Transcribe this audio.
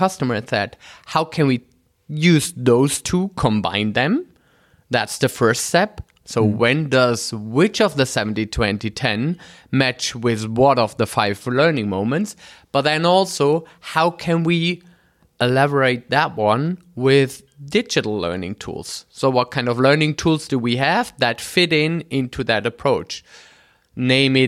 customer and said, how can we use those two, combine them? That's the first step. So mm. when does which of the 70 20 10 match with what of the five learning moments? But then also how can we elaborate that one with digital learning tools? So what kind of learning tools do we have that fit in into that approach? name it